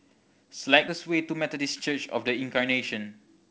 select fastest way to Methodist Church Of The Incarnation